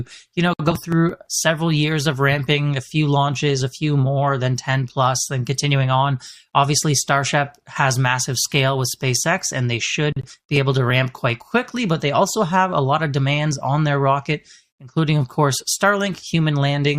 you know, go through several years of ramping, a few launches, a few more, then 10 plus, then continuing on. Obviously, Starship has massive scale with SpaceX and they should be able to ramp quite quickly, but they also have a lot of demands on their rocket, including, of course, Starlink human landing,